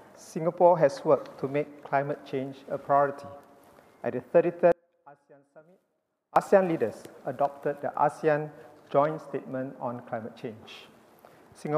Singapore has worked to make climate change a priority. At the 33rd ASEAN leaders adopted the ASEAN Joint Statement on Climate Change. Singapore